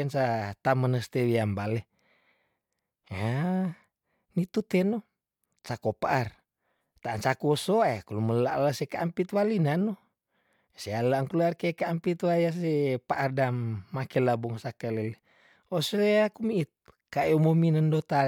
kiangsaha tameneste wia mbale yahh nitu te no tako paar taan sakuosoe kulumellaalasa kaampit walina no sealangku lakeka ampit waya si paadamake labung sakeleli oseaakumiit kayo mominen ndo